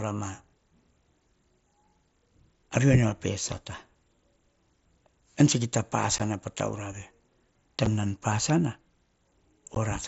ma. Ruene vape sata enean tsa kita pasana pah taurave. Taim tsa pasana ora tsa